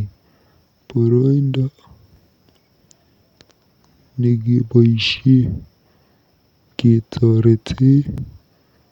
boroindo nekeboisie ketoretee